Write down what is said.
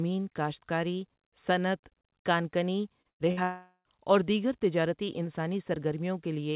زمین کاشتکاری، صنعت، کان کنی، رہائش اور دیگر تجارتی انسانی سرگرمیوں کے لیے